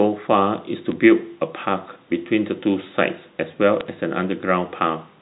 far is to build A park between the two sites as well as an underground path